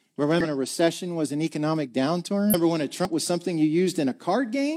Remember a recession was an economic downturn? Remember when a trump was something you used in a card game?